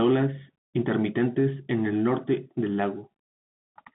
fumarolas intermitentes en el norte del lago.